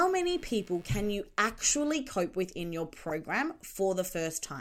many people can you actually cope with in your program for the first time?